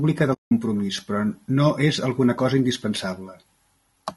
pública compromís però no és alguna cosa indispensable.